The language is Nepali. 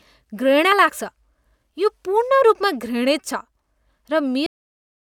घृणा लाग्छ। यो पूर्ण रूपमा घृणित छ र मेरो